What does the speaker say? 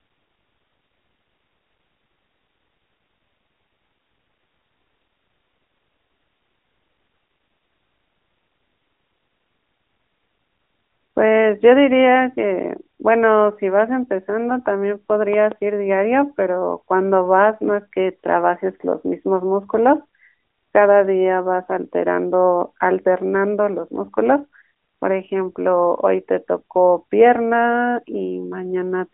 Pues yo diría que, bueno, si vas empezando también podrías ir diario, pero cuando vas no es que trabajes los mismos músculos, Cada día vas alterando, alternando los músculos. Por ejemplo, hoy te tocó pierna y mañana